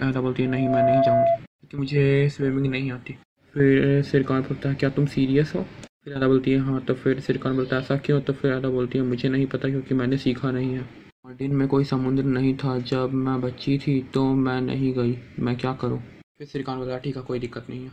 अदा बोलती है नहीं मैं नहीं जाऊंगी क्योंकि मुझे स्विमिंग नहीं आती फिर सिरकान बोलता है क्या तुम सीरियस हो फिर अदा बोलती है हाँ तो फिर सिरकान बोलता है ऐसा क्यों तो फिर अदा बोलती है मुझे नहीं पता क्योंकि मैंने सीखा नहीं है मार्टिन में कोई समुद्र नहीं था जब मैं बच्ची थी तो मैं नहीं गई मैं क्या करूँ फिर सिरकान बोलता ठीक है कोई दिक्कत नहीं